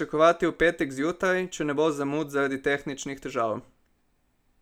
pričakovati v petek zjutraj, če ne bo zamud zaradi tehničnih težav.